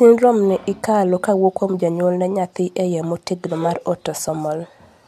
syndrome ni ikalo kawuok kuom janyuol ne nyathi e yoo motegno mar autosomal